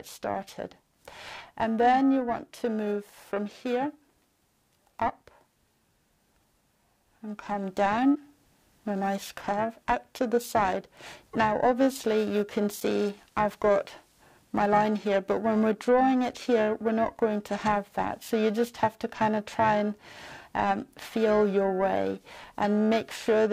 it started and then you want to move from here up and come down a nice curve out to the side now obviously you can see I've got my line here, but when we're drawing it here, we're not going to have that. So you just have to kind of try and um, feel your way and make sure